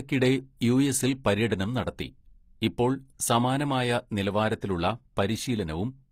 ഇടയ്ക്കിടെ യുഎസിൽ പര്യടനം നടത്തി, ഇപ്പോൾ സമാനമായ നിലവാരത്തിലുള്ള പരിശീലനവും